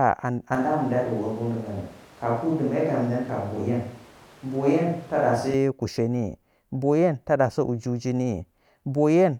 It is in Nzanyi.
a ndaa mɨndəa luu wo'ə nduuundɨngənnɨ. Kabuu dɨməəga mɨ ndən ka boyen, boyen taɗa sə kushe niiyi, boyen taɗa sə